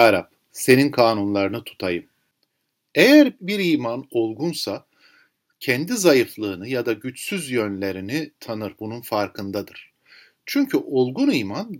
Rab, senin kanunlarını tutayım. Eğer bir iman olgunsa, kendi zayıflığını ya da güçsüz yönlerini tanır, bunun farkındadır. Çünkü olgun iman